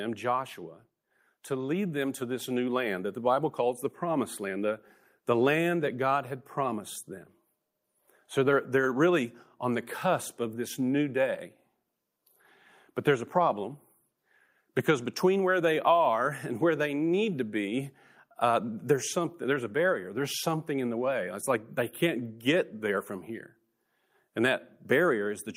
them, Joshua, to lead them to this new land that the Bible calls the promised land, the, the land that God had promised them. So they're, they're really on the cusp of this new day. But there's a problem because between where they are and where they need to be uh, there's something, there's a barrier, there's something in the way. It's like they can't get there from here. And that barrier is the